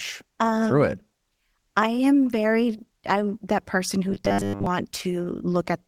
um, through it? I am very I'm that person who doesn't want to look at